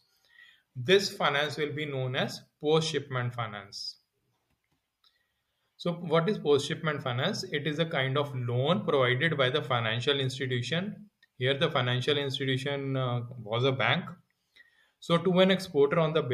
this finance will be known as post shipment finance so what is post-shipment finance? It is a kind of loan provided by the financial institution. Here the financial institution uh, was a bank. So to an exporter on the